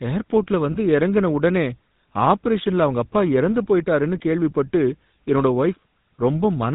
ஏர்போர்ட்ல வந்து இறங்குன உடனே, ஆபரேஷன்ல அவங்க அப்பா இறந்து போயிட்டாருன்னு கேள்விப்பட்டு என்னோட வொய்ஃ ரொம்ப